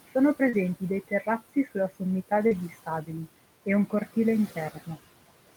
Sono presenti dei terrazzi sulla sommità degli stabili e un cortile interno.